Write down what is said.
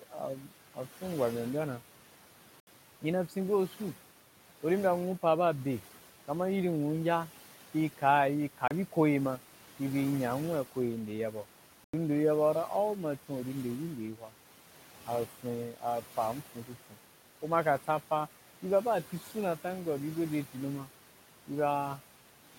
a fidin wa mbya-mbya na ina fyen bu gi yo su, u ri mbya nwu apa wa ba be kaman iri nwuu ngya ri kabe koye ma kuri nyaa a nwu go koye ndeya bau, uri ndiu ya bau ra au ma con u ri nde gu nderi hwa afa wa fyenfyen ku fyen kuma ka tsafa i ba badali sau numa thank god i gode yi cidon ma i ba